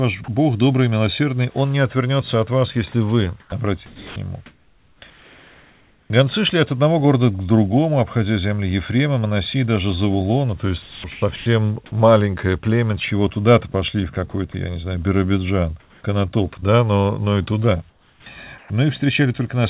ваш Бог добрый и милосердный, Он не отвернется от вас, если вы обратитесь к Нему. Гонцы шли от одного города к другому, обходя земли Ефрема, Моносии, даже Завулона, то есть уж совсем маленькое племя, чего туда-то пошли, в какой-то, я не знаю, Биробиджан, Конотоп, да, но, но и туда. Но их встречали только